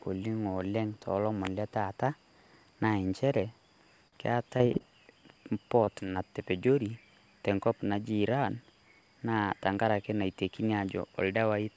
oining'o oleng to loomon le taata naa encheere keetai mpoot natepejorii te nkop najii Iran naa tang'arak neitekini ajo oldawai